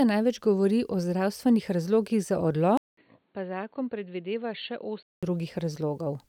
največ govori o zdravstvenih razlogih za odlog, pa zakon predvideva še osem drugih razlogov.